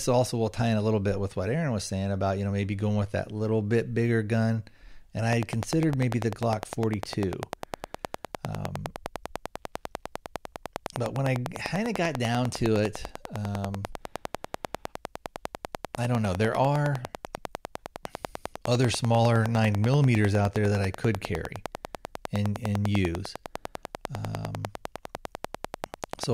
this also will tie in a little bit with what Aaron was saying about you know maybe going with that little bit bigger gun, and I had considered maybe the Glock 42. Um, but when I kind of got down to it, um, I don't know. There are other smaller nine millimeters out there that I could carry and and use. Um, so